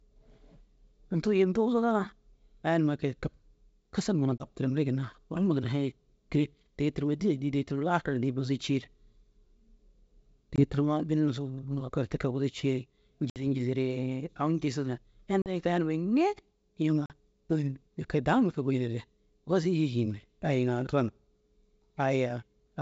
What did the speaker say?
Undoo yim dusugaa aya numa gii kab kasar numa daa tabtire mire ginna orroma hêi te têi buzu ciire keyi turuma bini nusuk te ke buzu ciire njisi njisi njisire aŋ ŋigisoo na inda kee numa nee yiiŋa eke daa numa goyi neere woši iši ine ai yi na ran ai ye